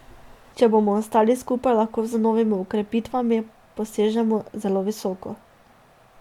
Če bomo ostali skupaj, lahko z novimi okrepitvami posežemo zelo visoko.